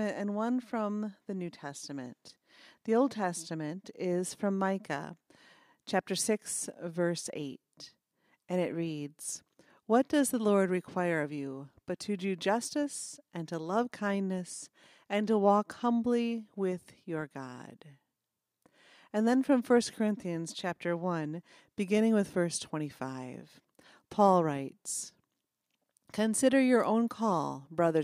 and one from the New Testament. The Old Testament is from Micah chapter 6, verse 8. And it reads What does the Lord require of you but to do justice and to love kindness and to walk humbly with your God? And then from 1 Corinthians chapter 1, beginning with verse 25, Paul writes Consider your own call, brothers